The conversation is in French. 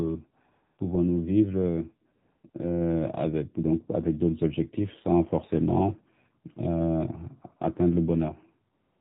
euh, pouvons-nous vivre euh, avec donc avec d'autres objectifs sans forcément euh, atteindre le bonheur.